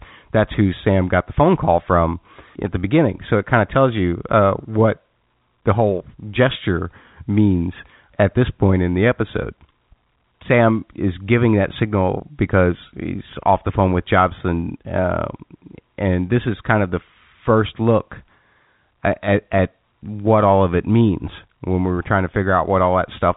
that's who Sam got the phone call from at the beginning. So it kind of tells you uh, what the whole gesture means at this point in the episode. Sam is giving that signal because he's off the phone with Jobson, um, and this is kind of the first look at, at, what all of it means when we were trying to figure out what all that stuff